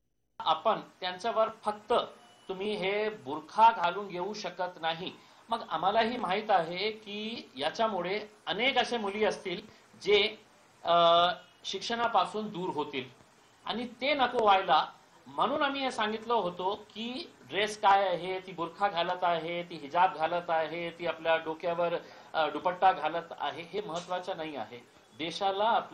आपण त्यांच्यावर फक्त तुम्ही हे बुरखा घालून घेऊ शकत नाही मग आम्हालाही माहीत आहे की याच्यामुळे अनेक असे मुली असतील जे शिक्षणापासून दूर होतील आणि ते नको व्हायला म्हणून आम्ही हे सांगितलं होतो की ड्रेस काय आहे ती बुरखा घालत आहे ती हिजाब घालत आहे ती आपल्या डोक्यावर दुपट्टा घालत आहे हे महत्वाचं नाही आहे देशाला